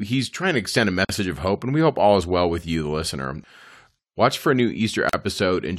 he's trying to extend a message of hope, and we hope all is well with you, the listener. Watch for a new Easter episode in